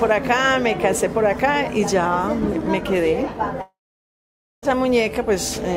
por acá, me casé por acá y ya me quedé. muñeca pues eh,